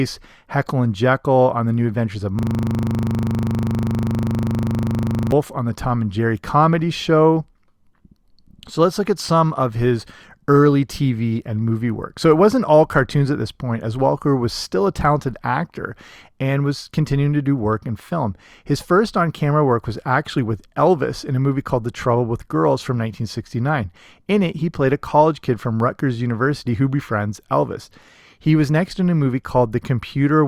Heckle and Jekyll on the New Adventures of Wolf on the Tom and Jerry comedy show. So let's look at some of his early TV and movie work. So it wasn't all cartoons at this point, as Welker was still a talented actor and was continuing to do work in film. His first on camera work was actually with Elvis in a movie called The Trouble with Girls from 1969. In it, he played a college kid from Rutgers University who befriends Elvis. He was next in a movie called The Computer